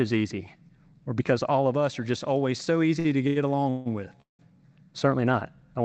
is easy, or because all of us are just always so easy to get along with. Certainly not. I